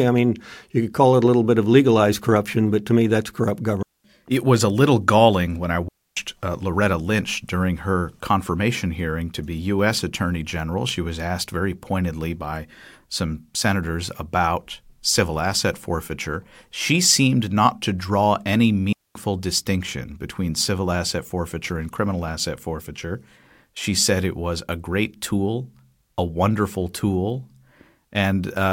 I mean, you could call it a little bit of legalized corruption, but to me, that's corrupt government. It was a little galling when I watched uh, Loretta Lynch during her confirmation hearing to be U.S. Attorney General. She was asked very pointedly by some senators about civil asset forfeiture, she seemed not to draw any meaningful distinction between civil asset forfeiture and criminal asset forfeiture. She said it was a great tool, a wonderful tool. And uh,